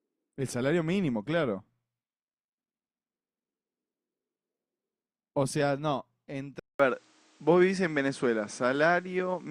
El salario mínimo, claro. O sea, no. ent- a ver, vos vivís en Venezuela. Salario